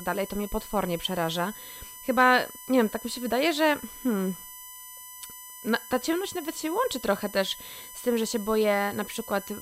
dalej, to mnie potwornie przeraża. Chyba, nie wiem, tak mi się wydaje, że hmm, na, ta ciemność nawet się łączy trochę też z tym, że się boję na przykład